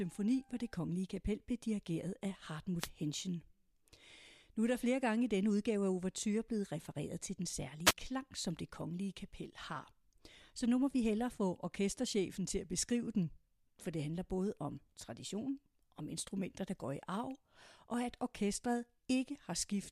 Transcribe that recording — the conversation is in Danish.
symfoni, var det kongelige kapel blev dirigeret af Hartmut Henschen. Nu er der flere gange i denne udgave af Overture blevet refereret til den særlige klang, som det kongelige kapel har. Så nu må vi hellere få orkesterchefen til at beskrive den, for det handler både om tradition, om instrumenter, der går i arv, og at orkestret ikke har skiftende